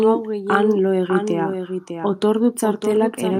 gau gehien han lo egitea, otordu-txartelak